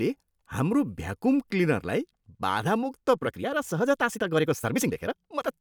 हाम्रो भ्याकुम क्लिनरलाई बाधामुक्त प्रक्रिया र सहजतासित गरेको सर्विसिङ देखेर म त